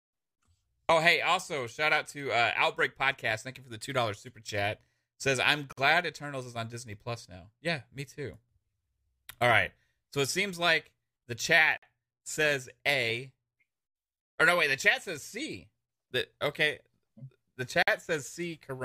Oh, hey, also shout out to uh, Outbreak Podcast. Thank you for the $2 super chat. It says, I'm glad Eternals is on Disney Plus now. Yeah, me too. All right. So it seems like the chat says A. Or no, wait, the chat says C that okay, the chat says see